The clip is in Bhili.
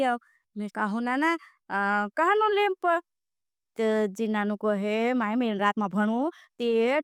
लियाओ। मैं कहो नाना कहा ना लेंप जी नाना कोहे मैं मैं रात मां भनू। ते